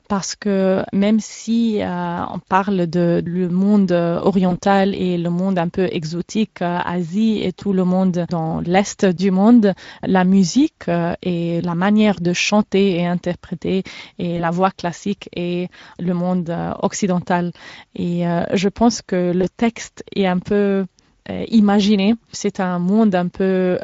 parce que même si euh, on parle de le monde oriental et le monde un peu exotique, euh, Asie et tout le monde dans l'Est du monde, la musique et la manière de de chanter et interpréter et voix classique et le monde euh, occidental. Et euh, je pense que le texte est un peu euh, imaginer. C'est un monde un peu